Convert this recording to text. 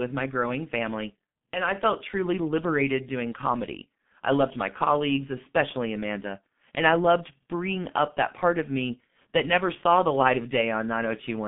with my growing family, and I felt truly liberated doing comedy. I loved my colleagues, especially Amanda, and I loved freeing up that part of me that never saw the light of day on 90210.